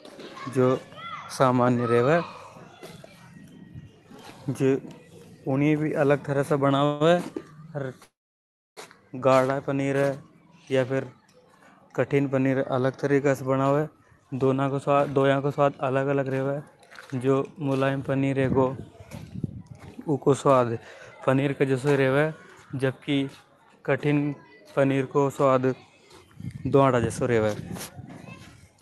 रेवे। जो ऊनिये भी अलग तरह से बनावे अर गढ़ पनीर ये या फेर कठिन पनीर ये अलग तरह से बनावे ढोया को स्वाद अलग अलग रेवे। जो मुलायम पनीर होगा उको स्वाद पनीर जैसा ही रेवे जबकि गढ़ा पनीर को स्वाद धुआं जाओ रेवे।